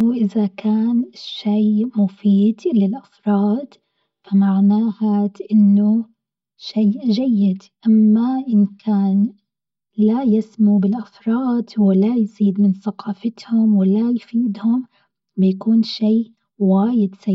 إذا كان شيء مفيد للأفراد فمعنى هاد إنه شيء جيد، أما أن كان لا يسمو بالأفراد ولا يزيد من ثقافتهم ولا يفيدهم بيكون شي واجد